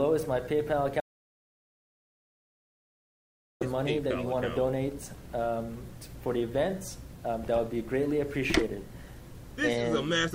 is my PayPal account some money that you want to donate um, for the event, um, that would be greatly appreciated. This and is a massive